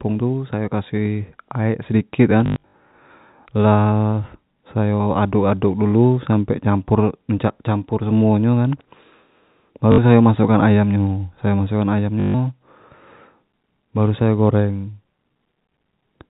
tepung tu sayo kasih aek sedikit kan lahsayo aduk-aduk dulu sa-sampe campur semuo nyo kan, baru saya masuk kan ayam nyo, sayo masuk kan ayama baru sayo goreng,